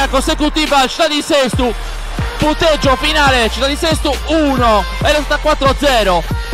consecutiva al Città di Sestu. Punteggio finale Città di Sestu 1 e 4 0